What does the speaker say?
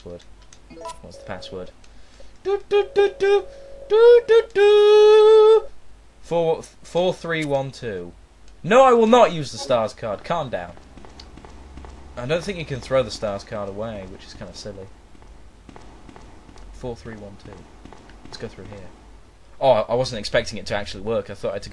What's the password? Do do do do do do do. Four four three one two. No, I will not use the stars card. Calm down. I don't think you can throw the stars card away, which is kind of silly. Four three one two. Let's go through here. Oh, I wasn't expecting it to actually work. I thought I had to